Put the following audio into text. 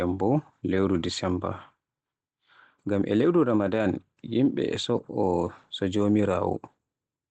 bo lewru Desemba, ngam e lewru Ramadan yimɓe e so'o to Jomiraawo,